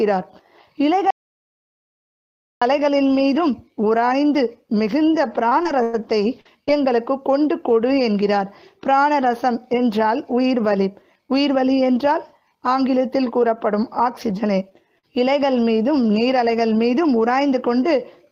அழைக்கிறார் இலைகளின் அலைகளின் மீதும் உராய்ந்து மிகுந்த பிராணரசத்தை எங்களுக்கு கொண்டு கொடு என்கிறார் பிராணரசம் என்றால் உயிர்வலி உயிர்வலி என்றால் ஆங்கிலத்தில் கூறப்படும் ஆக்சிஜனே இலைகள் மீதும் நீரலைகள் மீதும் உராய்ந்து கொண்டு